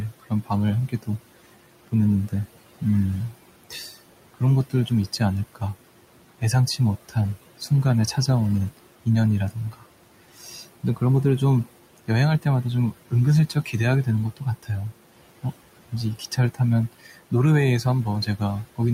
그런 밤을 함께도 보냈는데 음 그런 것들 좀 있지 않을까. 예상치 못한 순간에 찾아오는 인연이라던가. 근데 그런 것들을 좀 여행할 때마다 좀 은근슬쩍 기대하게 되는 것도 같아요. 어, 왠지 이 기차를 타면 노르웨이에서 한번 제가 거기는